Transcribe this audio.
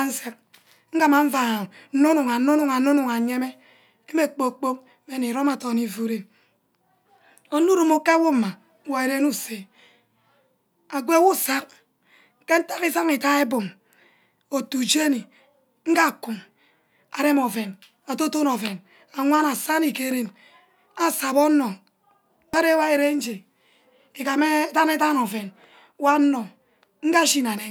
nsek ngama uer nnunuha nnunuha nyema ame kpor kpork ni imang adorn erorom ufu ren onurum ícawuma wor ren ause ago who kentack esaní ídìabuk otu jen̍i ngar aku arem oven dodono oven awan asani ke ren ah oven wa onor ndiashìni anege